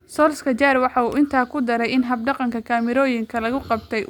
Solskjaer waxa uu intaa ku daray in hab-dhaqanka kaamirooyinka lagu qabtay